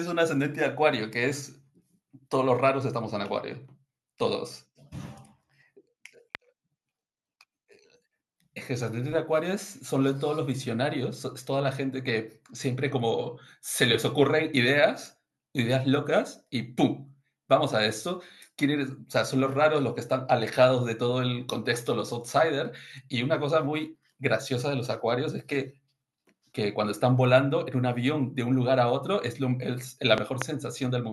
un ascendente de acuario, que es, todos los raros estamos en acuario, todos. Es que los ascendentes de acuario son lo- todos los visionarios, so- es toda la gente que siempre como se les ocurren ideas, ideas locas, y ¡pum! Vamos a esto. Quieren- o sea, son los raros los que están alejados de todo el contexto, los outsiders. Y una cosa muy graciosa de los acuarios es que que cuando están volando en un avión de un lugar a otro es, lo, es la mejor sensación del